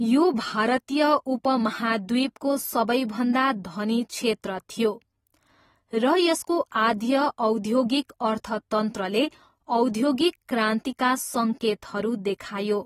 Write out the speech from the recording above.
यो भारतीय उपमहाद्वीपको सबैभन्दा धनी क्षेत्र थियो, र यसको आद्य औद्योगिक अर्थतन्त्रले औद्योगिक क्रान्तिका सङ्केतहरू देखायो।